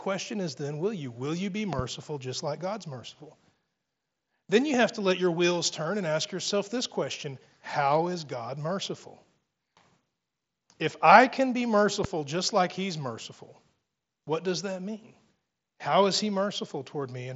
question is then, will you? Will you be merciful just like God's merciful? Then you have to let your wheels turn and ask yourself this question How is God merciful? If I can be merciful just like He's merciful, what does that mean? How is He merciful toward me in